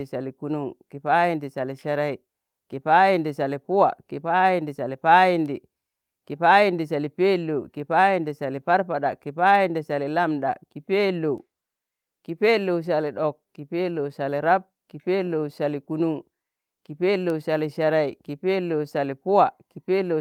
sali kunun, ki payindi sali serei ki payindi sali pawa, ki Payindi Sali Payindi, ki Payindi Sali Pelou, ki Payindi Sali Parpaɗa, ki Payindi Sali Lambɗa ki Pelou, ki Pelou Sali ɗok, ki Pelou sali rab, ki Pelou sali kunun, ki pelou sali serei ki pelou sali puwa, ki pelou